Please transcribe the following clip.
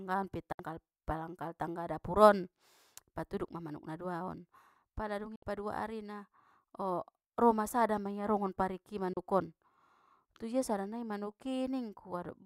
tanggaon pe pangkal tangga dapuron, patuduk ma manuk naduaon, paladungi padua arina, ro ma sada maia ro nggon pariki manukon, tudia sadanai manuki ningku adop